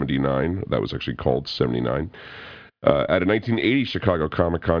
1979. That was actually called 79. Uh, at a 1980 Chicago Comic Con,